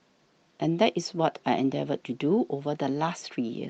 and that is what I endeavoured to do over the last three